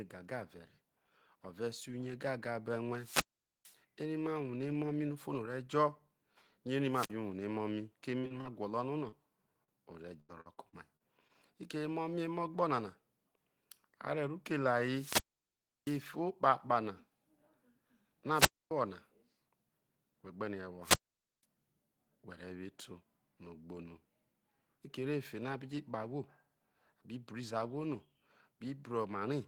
gaga vere ore sio uye gaga be erue̱ eremu wuhre emo mai no̱ u fo no̱ o rie jo yo̱ ẹre wuhre emo mai keme ere ma gwolo no no o re jo roke omai fiki ere emamo emo ogbo nana wharo arokelai efe okpapka na no wo na, whe gbe rie whe re̱ wo etu no̱ o gbono fiki ere efe no̱ a bi je kpe ahwo bibru izou rai a re bro uwo